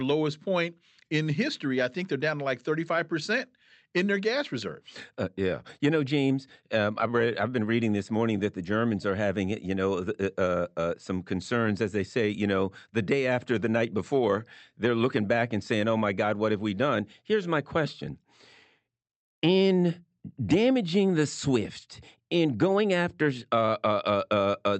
lowest point in history. I think they're down to like 35 percent in their gas reserves. Uh, yeah, you know, James, um, I've read, I've been reading this morning that the Germans are having, you know, uh, uh, uh, some concerns, as they say, you know, the day after, the night before, they're looking back and saying, "Oh my God, what have we done?" Here's my question: In damaging the SWIFT in going after uh, uh, uh, uh, uh